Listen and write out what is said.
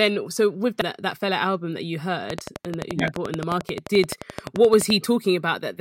then, so with that that Fela album that you heard and that you yeah. bought in the market, did what was he talking about that